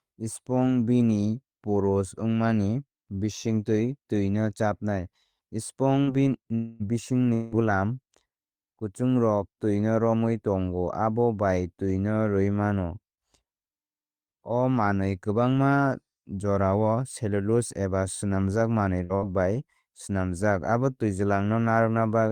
Sponge bini porous wngmani bisingtwi twino chapnai. Sponge bisingni bulam kwchwngrok twino romwi tongo abo bai twino rwwi mano. O manwi kwbangma jorao cellulose eba swnamjak manwirok bai swnamjak abo twijlangno narwkna bagwi